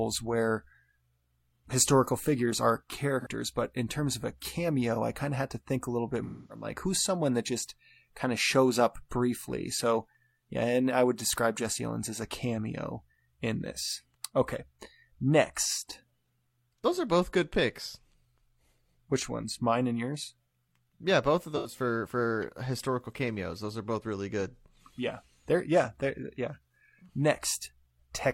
where historical figures are characters, but in terms of a cameo, I kind of had to think a little bit like, who's someone that just kind of shows up briefly? So yeah, and I would describe Jesse Owens as a cameo in this. Okay. Next. Those are both good picks. Which ones? Mine and yours? Yeah, both of for for historical cameos. Those are both really good. Yeah. They're yeah, they're yeah. Next,